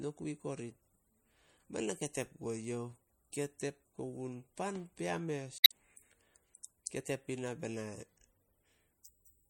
nokui korit. Bae na ketep gue youh. Ketep ogun, pan pea mes. Ketep ina bena